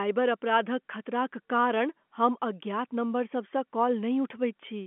Cyber अपराधक खतराक कारण हम अज्ञात नम्बरसभसँ कॉल नहि उठबैत छी।